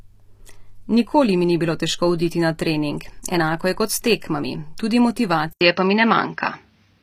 Nikoli mi ni bilo težko oditi na trening, enako je kot s tekmami, tudi motivacije pa mi ne manjka.